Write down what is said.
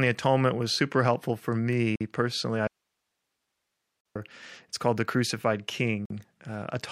the atonement was super helpful for me personally. I've, It's called The Crucified King uh,